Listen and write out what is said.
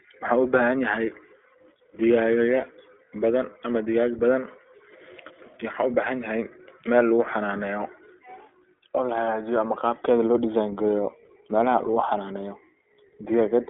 Waxan u bahan yahay digagada badan ama digag badan. Iyo waxan u bahnay mel lagu hananeyo oo laha gajiyo ama qabkeda loo design gareyo melaha lagu hananeyo digagad